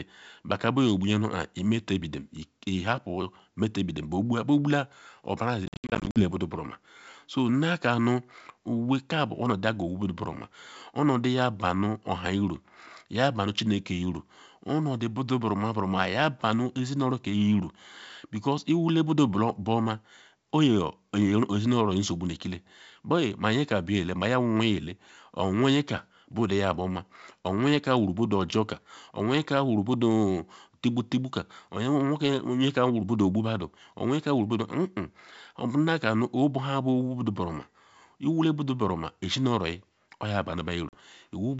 ba kanu nu be yogbu nye nu kpa imebee bidum hapua imeteebidum be gbua be gbula ya obura diri isi ngam iwule budu buruoma so naka owee ka bu onodu ayaji nu owu budu buruoma onodu yabanu oha uru yabaru chinekeyi uru onodu budu buruoma buruoma yabu nu ezi nu orokayi uru becuase iwule budu nbuoma onyeye ezi nu nsogbu nu ekile be yara ma nyeka buyele nwoka bu nwoyele obu nwo nyeka buelu ya nbuoma obu nwo nye ka iwuru budu tiqbu tiqbuka obu nwo nyeka iwuru budu ogbu badu hehen owee naka owee ayowu budu buruoma iwule budu buruoma ezi nu oroyi oya banu ba uru iwu